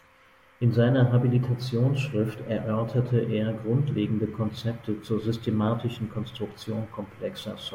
In seiner Habilitationsschrift erörterte er grundlegende Konzepte zur systematischen Konstruktion komplexer